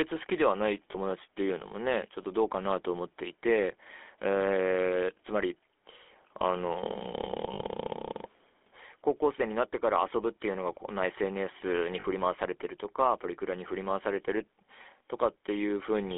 別好きではない友達っていうのもねちょっとどうかなと思っていて、えー、つまりあの高校生になってから遊ぶっていうのがこんな SNS に振り回されてるとかプリクラに振り回されてるとかっていう風